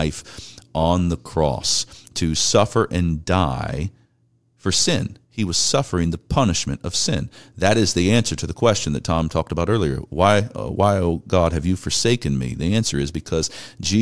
life on the cross to suffer and die for sin. He was suffering the punishment of sin. That is the answer to the question that Tom talked about earlier. Why, uh, why, oh God, have you forsaken me? The answer is because